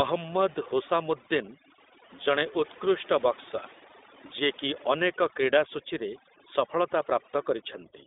ମହମ୍ମଦ୍ ହୁସାମୁଦ୍ଦିନ୍ ଜଣେ ଉତ୍କୃଷ୍ଟ ବକ୍ସର୍, ଯିଏ କି ଅନେକ କ୍ରୀଡ଼ାସୂଚୀରେ ସଫଳତା ପ୍ରାପ୍ତ କରିଛନ୍ତି